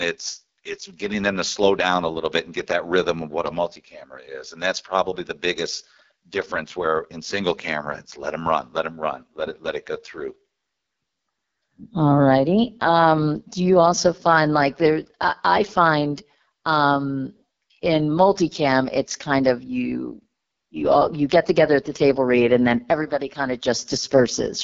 it's it's getting them to slow down a little bit and get that rhythm of what a multi-camera is and that's probably the biggest difference where in single camera it's let them run, let them run, let it let it go through. All righty. Um, do you also find like there? I, find um, in multicam it's kind of you you all you get together at the table read and then everybody kind of just disperses